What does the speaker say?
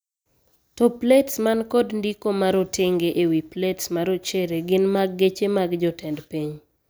To plets man kod ndiko marotenge ewii plets marochere gin mag geche mag jotend piny.